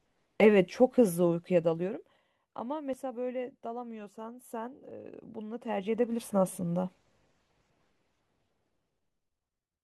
evet çok hızlı uykuya dalıyorum. Ama mesela böyle dalamıyorsan sen e, bunu tercih edebilirsin aslında.